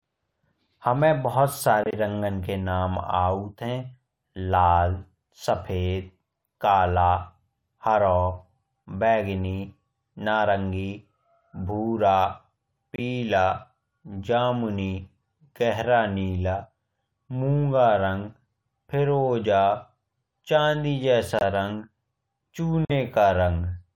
हमेँ भूत सारे रंगो के नाम आउत है। जैसे लाल, सफेद, काला, हरा, बैगनी, नारंगी, भूरा, पीला, जामुनी। गहरा नीला, मूंगा रंग, फिरोजा, चांदी जैसा रंग, चुने का रंग।